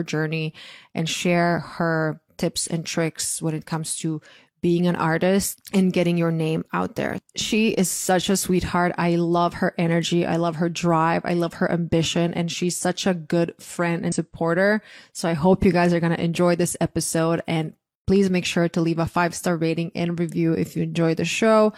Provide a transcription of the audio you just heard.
journey and share her tips and tricks when it comes to being an artist and getting your name out there. She is such a sweetheart. I love her energy. I love her drive. I love her ambition. And she's such a good friend supporter. So I hope you guys are going to enjoy this episode and please make sure to leave a five star rating and review if you enjoy the show.